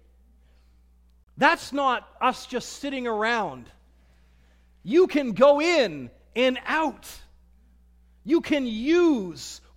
That's not us just sitting around. You can go in and out. You can use